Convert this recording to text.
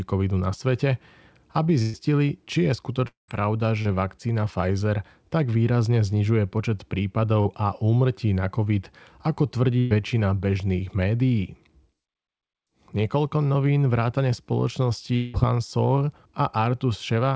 covidu na svete, aby zistili, či je skutočne pravda, že vakcína Pfizer tak výrazne znižuje počet prípadov a úmrtí na COVID, ako tvrdí väčšina bežných médií. Niekoľko novín vrátane spoločnosti François a Artus Sheva